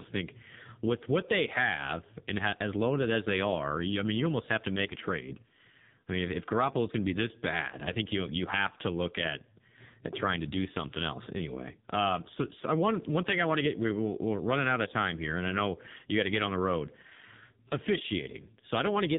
think with what they have and ha- as loaded as they are, you, I mean, you almost have to make a trade. I mean, if, if Garoppolo is going to be this bad, I think you you have to look at at trying to do something else anyway. Um, so, so I want one thing I want to get. We, are running out of time here, and I know you got to get on the road. Officiating. So I don't want to get